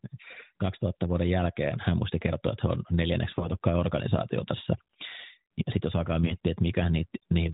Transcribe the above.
2000 vuoden jälkeen hän muisti kertoa, että he on neljänneksi voitokkain organisaatio tässä. Ja sitten jos alkaa miettiä, että mikä niitä, niihin